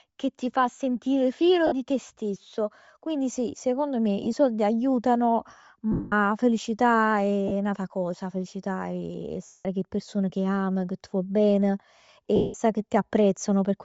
che ti fa sentire fiero di te stesso. Quindi sì secondo me i soldi aiutano, ma 'a felicità è n'ata cosa, 'a felicità è stare cu 'e person che ami, ca tu vuò ben, che sai che t'apprezzano p'